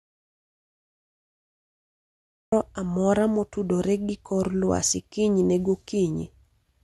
amora motudore gi kor lwasi kinyne gokinyi